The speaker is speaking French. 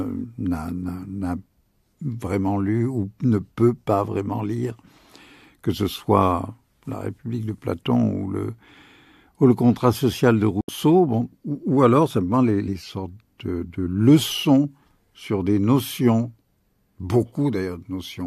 n'a vraiment lu ou ne peut pas vraiment lire, que ce soit La République de Platon ou le, contrat social de Rousseau, bon, ou, alors simplement les, sortes de leçons sur des notions, beaucoup d'ailleurs de notions